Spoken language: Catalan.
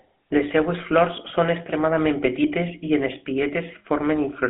Les seves flors són extremadament petites i en espiguetes que formen